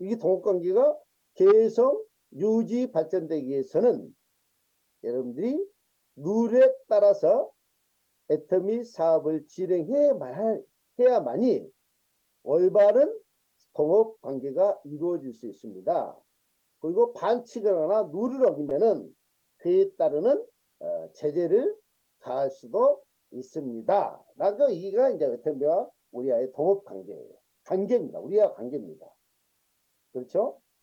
이게 동업관계가 계속 유지 발전되기 위해서는 여러분들이 룰에 따라서 애터미 사업을 진행해야만, 해야만이 올바른 동업 관계가 이루어질 수 있습니다. 그리고 반칙을 하나 룰을 어기면은 그에 따르는 어, 제재를 가할 수도 있습니다. 라고 이가 이제 어떻게 보면 뭐 우리와의 동업 관계예요. 관계입니다. 우리와 관계입니다. 그렇죠?